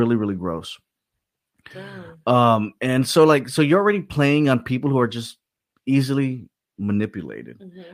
really gross. Damn. Um, and so like, so you're already playing on people who are just easily manipulated, mm-hmm.